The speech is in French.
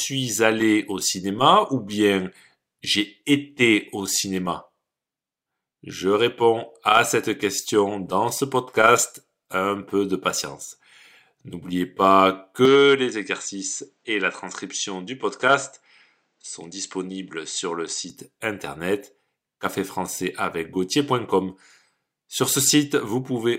suis allé au cinéma ou bien j'ai été au cinéma Je réponds à cette question dans ce podcast. Un peu de patience. N'oubliez pas que les exercices et la transcription du podcast sont disponibles sur le site internet français avec Sur ce site, vous pouvez